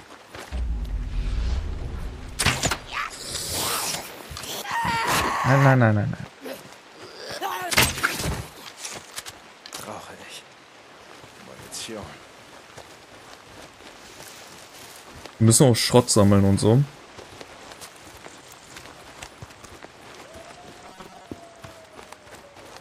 Wir müssen auch Schrott sammeln und so.